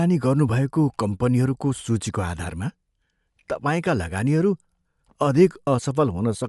लगानी गर्नुभएको कम्पनीहरूको सूचीको आधारमा तपाईँका लगानीहरू अधिक असफल हुनसक्ने